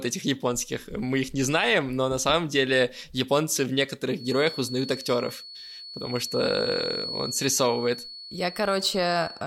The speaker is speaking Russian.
этих японских. Мы их не знаем, но на самом деле японцы в некоторых героях узнают актеров потому что э, он срисовывает. Я, короче, э,